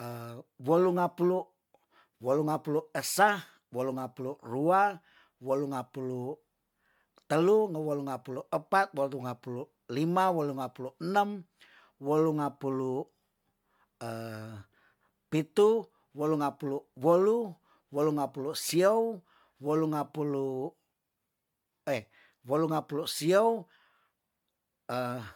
wolu ngapulu. Wolu ngapulu esa, wolu ngapulu rua, wolu ngapulu telu, wolu ngapulu epat, wolu ngapulu lima, wolu ngapulu enam, wolu ngapulu pitu, wolu ngapulu wolu, wolu ngapulu siou, wolu ngapulu wolu ngapulu siou